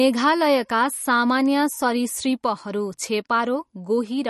मेघालयका सामान्य सरीसृपहरू छेपारो, गोही